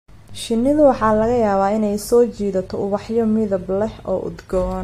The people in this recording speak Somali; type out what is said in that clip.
Shinnidu waxa laga yaabaa inay soo jiidato ubaxyo midab leh oo udgoon.